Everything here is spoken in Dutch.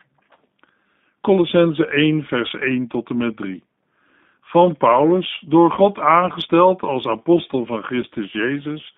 Colossense 1, vers 1 tot en met 3. Van Paulus, door God aangesteld als apostel van Christus Jezus,